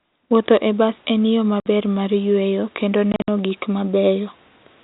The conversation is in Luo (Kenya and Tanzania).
Wuotho e bas en yo maber mar yueyo kendo neno gik mabeyo.